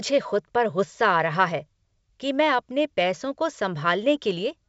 मुझे खुद पर गुस्सा आ रहा है कि मैं अपने पैसों को संभालने के लिए